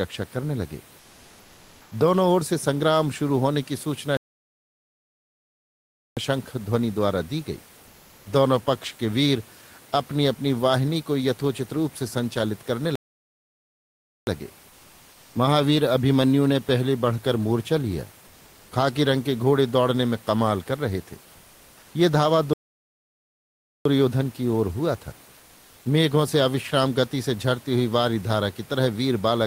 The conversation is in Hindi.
रक्षा करने लगे दोनों ओर से संग्राम शुरू होने की सूचना शंख ध्वनि द्वारा दी गई दोनों पक्ष के वीर अपनी अपनी वाहिनी को यथोचित रूप से संचालित करने लगे महावीर अभिमन्यु ने पहले बढ़कर मोर्चा लिया खाकी रंग के घोड़े दौड़ने में कमाल कर रहे थे ये धावा दुर्योधन की ओर हुआ था मेघों से अविश्राम गति से झरती हुई वारी धारा की तरह वीर बालक